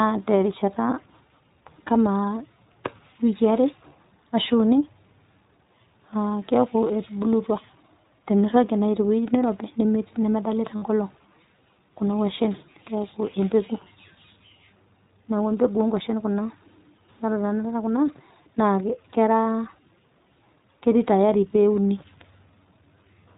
Naa terishata kama wikii are ashu uni keeku etuulutua teniragie nai tewueji nirobi nemedolita enkolong' kuna kwashen keeku embegu. Neeku embegu o ng'washen kuna kore tenakata kuna naa kera ketii tayari pee euni.